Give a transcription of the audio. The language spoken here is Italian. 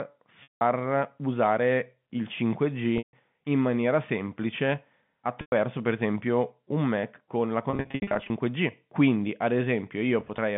far usare il 5G in maniera semplice attraverso per esempio un Mac con la connettività 5G. Quindi ad esempio io potrei